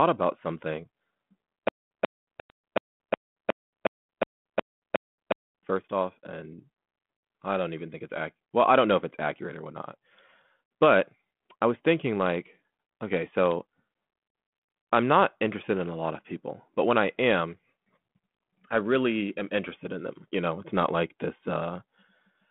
about something. first off. And I don't even think it's ac- well, I don't know if it's accurate or not. But I was thinking, like, okay, so I'm not interested in a lot of people, but when I am, I really am interested in them. You know, it's not like this uh,